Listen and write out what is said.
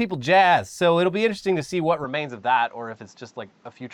people jazzed. So it'll be interesting to see what remains of that or if it's just like a future